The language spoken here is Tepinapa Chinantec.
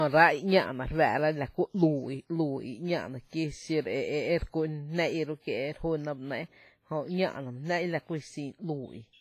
ráá’ i ‘ñáá’na re fáá’ra la kú ‘lüü i, ‘lüü i kí xiro e e e ri kú’n jná i ró’ kié’ e re jüná bá ‘néé’. Jö ‘ñáá’ na b’a jná la kú mi xin ‘lüü i.